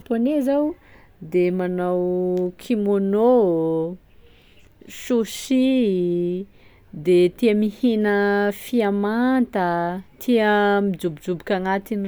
zaponey zao: de manao kimono ô, sushi i; de tia mihina fia manta, tia mijobojoboky agnatin'ny